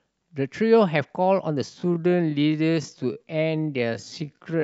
the trio have called on the student leaders to end their street